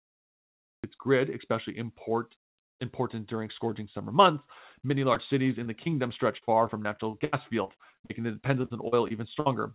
its grid, especially import important during scourging summer months, many large cities in the kingdom stretch far from natural gas fields, making the dependence on oil even stronger.